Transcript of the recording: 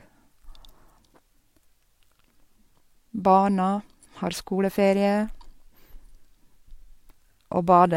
Barna har skoleferie, og bader.